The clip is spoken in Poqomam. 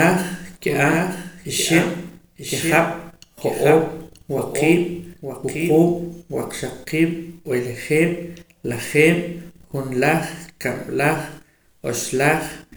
junaj kie'ab' ixib' kiejab' jo'oob' waqiib' wuquub' waqxaqiib' b'uelejeeb' lajeeb' junlaj kab'laj oxlaj